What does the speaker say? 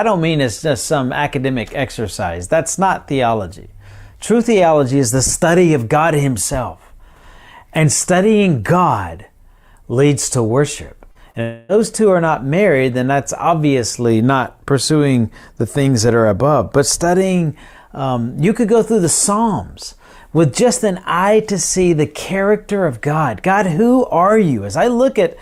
don't mean it's just some academic exercise. That's not theology. True theology is the study of God Himself. And studying God leads to worship. And those two are not married, then that's obviously not pursuing the things that are above. But studying, um, you could go through the Psalms with just an eye to see the character of God. God, who are you? As I look at